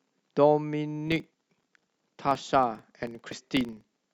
Domonique Tarsha and Kirsten